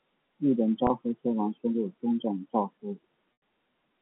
日本昭和天皇宣布终战诏书。